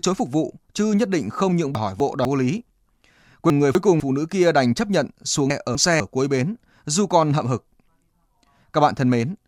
chối phục vụ, chứ nhất định không nhượng bộ đòi hỏi vô lý. Cuối cùng người phụ nữ kia đành chấp nhận xuống xe ở cuối bến, dù còn hậm hực. Các bạn thân mến,